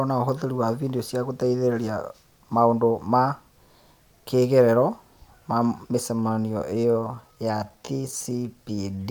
na ũhũthĩri wa video cia gũteithĩrĩria gũteithĩrĩria maũndũ ma "kĩĩgerero" ma mĩcemanio ĩyo ya TCPD.